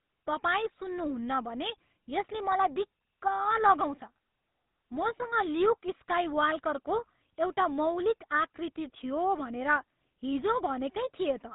तपाईँ सुन्नुहुन्न भने यसले मलाई दिक्क लगाउँछ। मसँग ल्युक स्काइवाल्करको एउटा मौलिक आकृति थियो भनेर हिजो भनेकै थिएँ त।